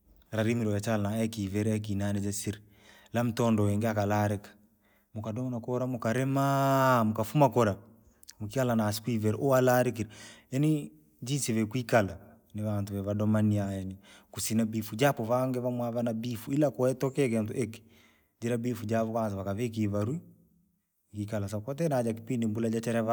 Rarimire urachara eka ivere eka inane jarisa, lamtondoo ingia akalaleki mukadoma nukula mukarimaa! Mkatumaa kura, mtikala na isiku ivere uhoo alakire. Yaani, jinsi vikuikala, ni vantu vyadomaniani yani, kusina japo vangi vamwa vana ila ikitokee kintu iki, jira javyo vakavika ivarwii. Jikala sawa kotee najakipindi mbula jachirevaa